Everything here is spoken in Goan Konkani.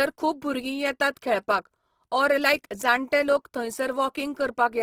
खूब भुरगीं येतात खेळपाक, ऑर लायक जाणटे लोक थंयसर वॉकिंग करपाक